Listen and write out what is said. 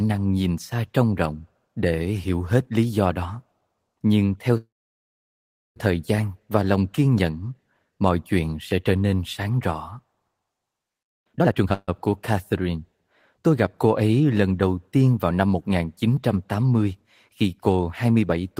năng nhìn xa trông rộng để hiểu hết lý do đó nhưng theo thời gian và lòng kiên nhẫn mọi chuyện sẽ trở nên sáng rõ đó là trường hợp của Catherine. Tôi gặp cô ấy lần đầu tiên vào năm 1980 khi cô 27